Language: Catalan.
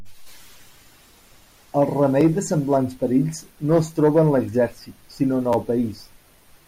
El remei de semblants perills no es troba en l'exèrcit, sinó en el país.